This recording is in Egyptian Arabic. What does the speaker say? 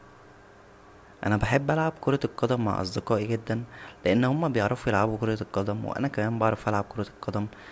انا بحب العب كرة القدم مع اصدقائى جدا لان هما بيعرفو يلعبو كرة القدم وانا كمان بعرف العب كرة القدم